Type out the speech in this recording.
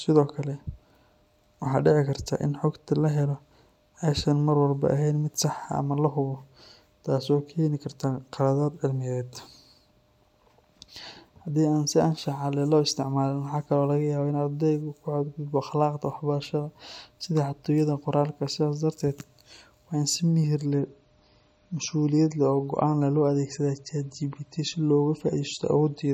Sidoo kale, waxaa dhici karta in xogta la helo aysan mar walba ahayn mid sax ah ama la hubo, taasoo keeni karta khaladaad cilmiyeed. Haddii aan si anshax leh loo isticmaalin, waxa kale oo laga yaabaa in ardaygu ku xadgudbo akhlaaqda waxbarasho sida xatooyada qoraalka. Sidaas darteed, waa in si miyir leh, mas’uuliyad leh oo go’aan leh loo adeegsadaa ChatGPT si looga faa’iidaysto awooddeeda,